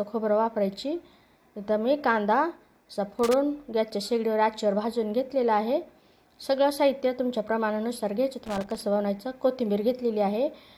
खोबरं वापरायची तर मी कांदा असा फोडून गॅसच्या शेगडीवर आचीवर भाजून घेतलेला आहे सगळं साहित्य तुमच्या प्रमाणानुसार घ्यायचं तुम्हाला कसं बनवायचं कोथिंबीर घेतलेली आहे